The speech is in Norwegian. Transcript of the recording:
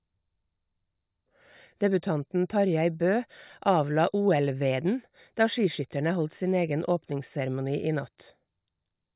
Debutanten Tarjei Bø avla "OL-veden" da skiskytterne holdt sin egen åpningsseremoni i natt.